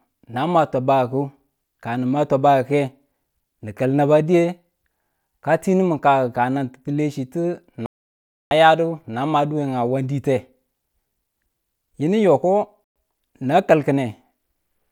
nan ma tamakuke kini ma tamakuke ni kal naba diye ka tinimin kakku ka nan titilechitu nan yadu nan maduwenge wandite, yinu yo ko na kalkine